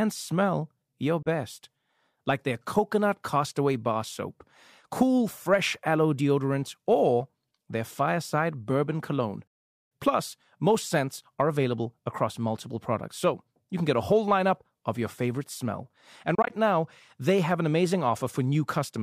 smell your best. Like their coconut castaway bar soap, cool fresh aloe deodorant, or their fireside bourbon cologne. Plus, most scents are available across multiple products. So you can get a whole lineup of your favorite smell. And right now, they have an amazing offer for new customers.